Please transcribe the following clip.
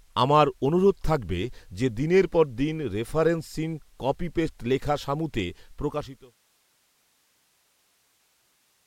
আমার অনুরোধ থাকবে যে, দিনের পর দিন রেফারেন্সহীন কপি পেস্ট লেখা সামুতে প্রকাশিত হচ্ছে এবং তা টিকেও আছে। তাই